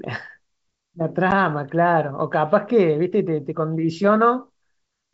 la trama, claro. O capaz que, viste, te, te condiciono,